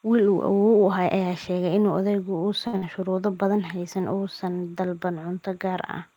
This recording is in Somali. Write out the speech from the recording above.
wiil uu awoow u ahaa ayaa sheegay in odaygu uusan shuruudo badan haysan oo uusan dalban cunto gaar ah.